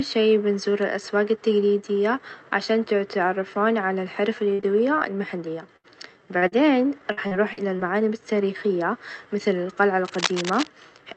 شي بنزور الأسواق التقليدية عشان -تع- تتعرفون على الحرف اليدوية المحلية، بعدين راح نروح الى المعالم الثاريخية، مثل: القلعة القديمة-ه-